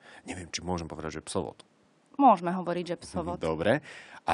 Neviem, či môžem povedať, že psovod. Môžeme hovoriť, že psovod. Mhm, dobre. A